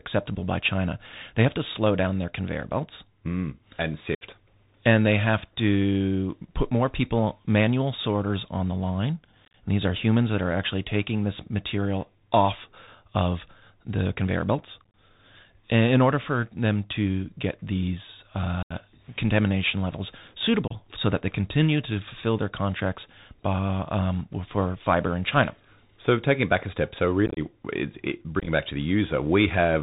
acceptable by China, they have to slow down their conveyor belts. Mm. And sift and they have to put more people, manual sorters, on the line. And these are humans that are actually taking this material off of the conveyor belts in order for them to get these uh, contamination levels suitable so that they continue to fulfill their contracts by, um, for fiber in China. So taking back a step, so really it, bringing back to the user, we have